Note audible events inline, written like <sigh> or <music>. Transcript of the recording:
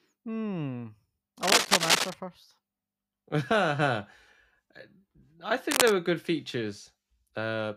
Hmm. I'll let Tom answer first. <laughs> I think there were good features. Uh,